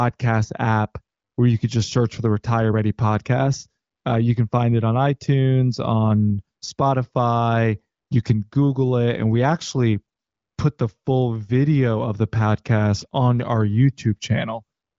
podcast app where you could just search for the Retire Ready podcast. Uh, you can find it on iTunes, on Spotify. You can Google it. And we actually put the full video of the podcast on our YouTube channel.